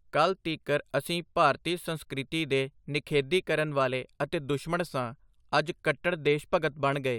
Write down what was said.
ਕੱਲ੍ਹ ਤੀਕਰ ਅਸੀਂ ਭਾਰਤੀ ਸੰਸਕ੍ਰਿਤੀ ਦੇ ਨਿਖੇਧੀ ਕਰਨ ਵਾਲੇ ਅਤੇ ਦੁਸ਼ਮਣ ਸਾਂ, ਅਜ ਕੱਟੜ ਦੇਸ਼-ਭਗਤ ਬਣ ਗਏ.